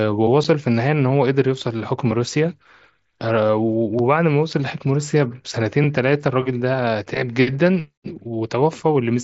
ووصل في النهاية إن هو قدر يوصل لحكم روسيا أنا- و- وبعد ما وصل لحكم روسيا بسنتين ثلاثة الراجل ده تعب جدا وتوفى واللي مسك